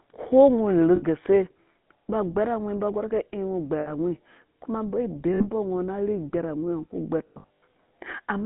ko ngɔ rherhu guse ba gbɛrhawi mbɔ gɔ gɛ i gbɛrhawi mbɔ gor gɛ i gberhawi kuma mbɔ bemu mbɔ ngɔ na rherhe gbɛrhawi ngɔ ku gbɛr tɔ amma